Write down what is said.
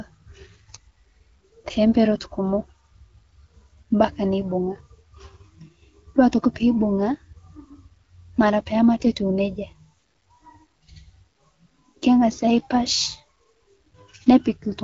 temperot kumo, mpaka neibung'a, yuolo toki peebung'a, mara peemati etiu neja, keng'asi aipash, nepik